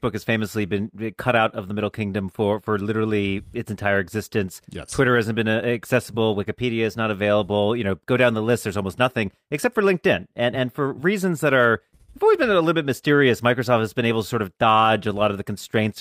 has famously been cut out of the Middle Kingdom for for literally its entire existence. Yes. Twitter hasn't been uh, accessible. Wikipedia is not available. You know, go down the list. There's almost nothing except for LinkedIn, and and for reasons that are have always been a little bit mysterious. Microsoft has been able to sort of dodge a lot of the constraints